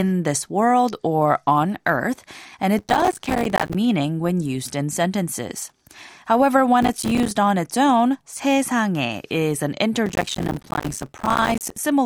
in this world or on earth and it does carry that meaning when used in sentences. However, when it's used on its own, 세상에 is an interjection implying surprise, similar